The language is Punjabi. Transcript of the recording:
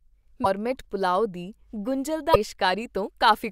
ਗੋਰਮੇਟ ਪੁਲਾਓ ਦੀ ਗੁੰਝਲਦਾਰ ਪੇਸ਼ਕਾਰੀ ਤੋਂ ਕਾਫ਼ੀ